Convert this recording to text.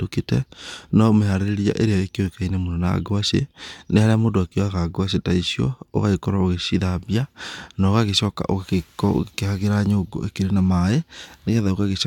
No ũmĩharĩrĩrie ĩrĩa ĩkĩũĩkaine mũno na ngwacĩ, nĩ haría mũndũ akĩoyaga ngwacĩ ta icio, ũgagĩkorwo ũgicithambia na ũgacoka ũgakorwo ũkĩhagĩra nyũngũ ĩríkĩrĩ na maĩ nĩgetha